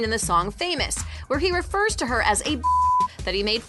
in the song Famous, where he refers to her as a that he made